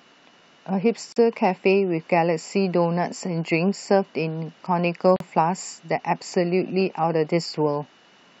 A hipster Cafe with galaxy donuts and drinks served in conical flasks that's absolutely outta this world